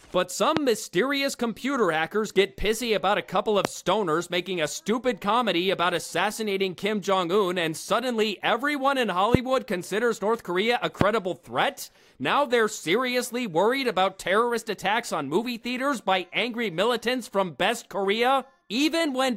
But some mysterious computer hackers get pissy about a couple of stoners making a stupid comedy about assassinating Kim Jong un, and suddenly everyone in Hollywood considers North Korea a credible threat? Now they're seriously worried about terrorist attacks on movie theaters by angry militants from best Korea? even when